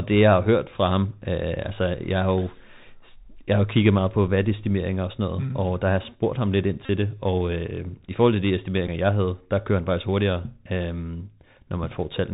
det, jeg har hørt fra ham, øh, altså, jeg har jo jeg har kigget meget på vatestimeringer og sådan noget, mm. og der har jeg spurgt ham lidt ind til det, og øh, i forhold til de estimeringer, jeg havde, der kører han faktisk hurtigere, øh, når man får tallene